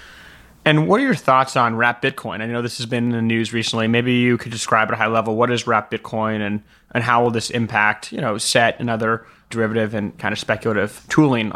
And what are your thoughts on wrapped Bitcoin? I know this has been in the news recently. Maybe you could describe at a high level what is wrapped Bitcoin and and how will this impact you know Set and other derivative and kind of speculative tooling